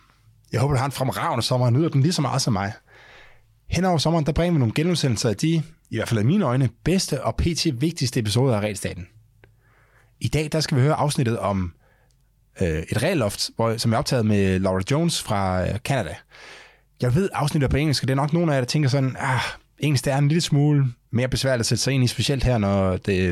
Jeg håber, du har en fremragende sommer og nyder den lige så meget som mig. Hen over sommeren, der bringer vi nogle genudsendelser af de, i hvert fald i mine øjne, bedste og pt. vigtigste episoder af Regelstaten. I dag, der skal vi høre afsnittet om øh, et regelloft, hvor, som er optaget med Laura Jones fra øh, Canada. Jeg ved, afsnittet på engelsk, og det er nok nogle af jer, der tænker sådan, ah, engelsk er en lille smule mere besværligt at sætte sig ind i, specielt her, når det er